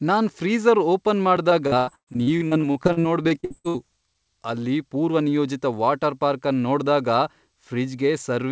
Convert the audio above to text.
ನಾನ್ freezer open ಮಾಡ್ದಾಗ ನೀವ್ ನನ್ ಮುಖನ್ ನೋಡ್ಬೇಕಿತ್ತು. ಅಲ್ಲಿ ಪೂರ್ವನಿಯೋಜಿತ ವಾಟರ್ ಪಾರ್ಕ್ ಅನ್ ನೋಡ್ದಾಗ ಫ್ರಿಜ್ಗೆ